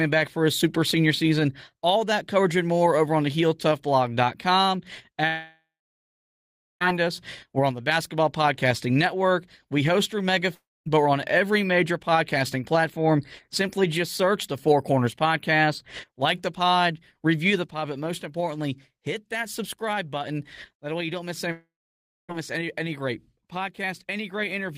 back for his super senior season. All that coverage and more over on the HeelToughBlog.com. As find us. We're on the Basketball Podcasting Network. We host through Megaphone, but we're on every major podcasting platform. Simply just search the Four Corners Podcast, like the pod, review the pod, but most importantly, hit that subscribe button. That'll way you don't miss any, don't miss any any great podcast, any great interview as